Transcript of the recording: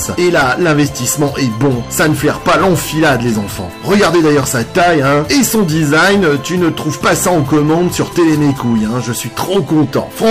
Et là, l'investissement est bon, ça ne flaire pas l'enfilade les enfants. Regardez d'ailleurs sa taille, hein, et son design, tu ne trouves pas ça en commande sur Télé hein, je suis trop content.